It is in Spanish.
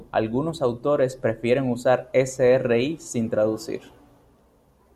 algunos autores prefieren usar Sri sin traducir.